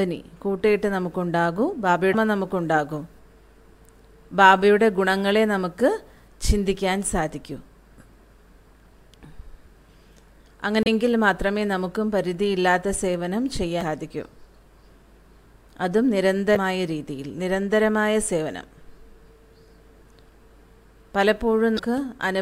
കൂട്ടിയിട്ട് നമുക്കുണ്ടാകൂ ബാബയുടെ ഓർമ്മ നമുക്കുണ്ടാകൂ ബാബയുടെ ഗുണങ്ങളെ നമുക്ക് ചിന്തിക്കാൻ സാധിക്കൂ അങ്ങനെയെങ്കിൽ മാത്രമേ നമുക്കും പരിധിയില്ലാത്ത സേവനം ചെയ്യാൻ സാധിക്കൂ അതും നിരന്തരമായ രീതിയിൽ നിരന്തരമായ സേവനം പലപ്പോഴും നമുക്ക്